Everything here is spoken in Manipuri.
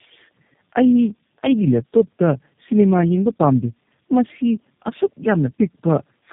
ꯑꯁ꯫ ꯑꯩ ꯑꯩꯒꯤ ꯂꯦꯞꯇꯣꯞꯇ ꯁꯤꯅꯦꯃꯥ ꯌꯦꯡꯕ ꯄꯥꯝꯗꯦ꯫ ꯃꯁꯤ ꯑꯁꯨꯛ ꯌꯥꯝꯅ ꯄꯤꯛꯄ